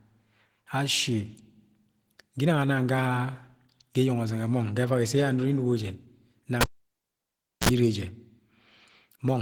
Ashi ginang anang ga eyeng ozeng ẹmọng ga ẹvak ise nọrọ inugo jẹ, nana ire je, mọnm,